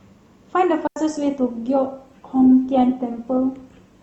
find the fastest way to Giok Hong Tian Temple